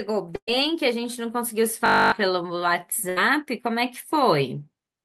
chegou bem, que a gente não conseguiu se falar pelo WhatsApp. Como é que foi?